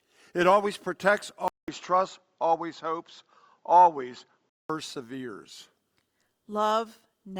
It always protects, always trusts, always hopes, always perseveres. Love